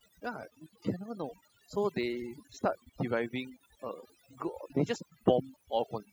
ya you can never know so they start deriving a group of they just bomb all